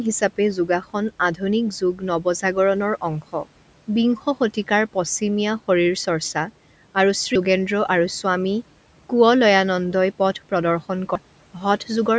হিচাপে যোগাসন আধুনিক যোগ নৱজাগৰণৰ অংশ, বিংশ শতিকাৰ পশ্চিমীয়া শৰীৰচৰ্চা আৰু শ্ৰী যোগেন্দ্ৰ আৰু স্বামী কুৱলয়ানন্দই পথ প্ৰদৰ্শন হঠ যোগৰ